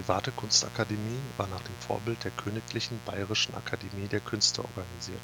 private Kunstakademie war nach dem Vorbild der Königlich Bayerischen Akademie der Künste organisiert.